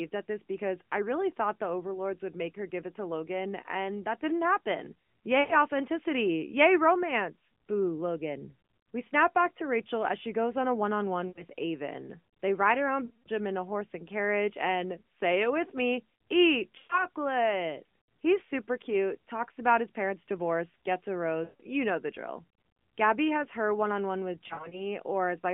at this because I really thought the overlords would make her give it to Logan, and that didn't happen. Yay, authenticity! Yay, romance! Boo, Logan. We snap back to Rachel as she goes on a one on one with Aven. They ride around Belgium in a horse and carriage and say it with me eat chocolate. He's super cute, talks about his parents' divorce, gets a rose. You know the drill. Gabby has her one on one with Johnny, or as my